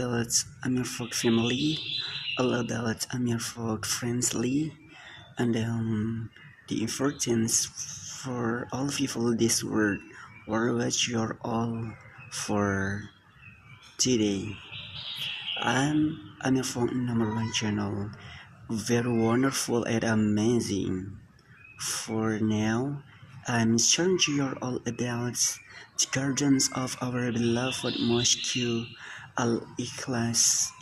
Balat Amir Fox family, Allah Balat Amir Fox friendsly. and um, the importance for all people this world, wherever you're all for today. I'm Amir Fox number one channel, very wonderful and amazing. For now, I'm showing you all about the gardens of our beloved mosque Al-Ikhlas